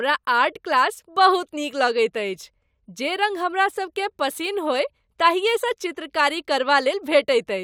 Art class बहुत नीक लगैत अछि। जे रङ्ग हमरा सभकेँ पसिन हो ताहिएसँ चित्रकारी करबालेल भेटैत